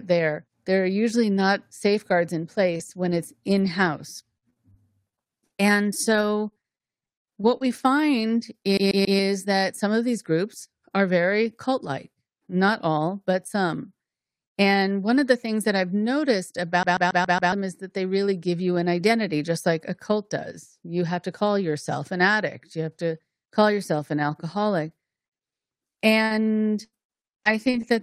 it there. There are usually not safeguards in place when it's in house. And so what we find is that some of these groups are very cult like, not all, but some. And one of the things that I've noticed about them is that they really give you an identity, just like a cult does. You have to call yourself an addict, you have to call yourself an alcoholic. And I think that that is